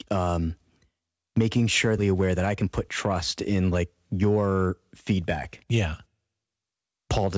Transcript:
um making sure fully aware that I can put trust in like your feedback. Yeah. Paul,